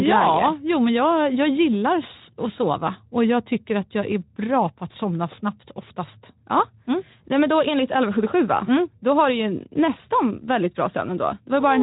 Ja, jo, men jag, jag gillar att sova och jag tycker att jag är bra på att somna snabbt oftast. Ja, mm. Nej, men då enligt 1177 va? Mm. Då har du ju nästan väldigt bra sömn ändå. Det var bara mm.